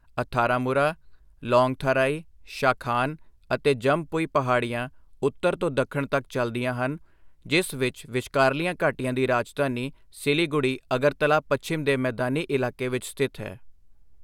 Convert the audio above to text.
ਅਥਾਰਾਮੁਰਾ ਲੌਂਗਥਾਰਾਈ ਸ਼ਾਖਾਨ ਅਤੇ ਜੰਮਪੁਈ ਪਹਾੜੀਆਂ ਉੱਤਰ ਤੋਂ ਦੱਖਣ ਤੱਕ ਚੱਲਦੀਆਂ ਹਨ ਜਿਸ ਵਿੱਚ ਵਿਚਕਾਰਲੀਆਂ ਘਾਟੀਆਂ ਦੀ ਰਾਜਧਾਨੀ ਸਿਲੀਗੁੜੀ ਅਗਰਤਲਾ ਪੱਛਮ ਦੇ ਮੈਦਾਨੀ ਇਲਾਕੇ ਵਿੱਚ ਸਥਿਤ ਹੈ।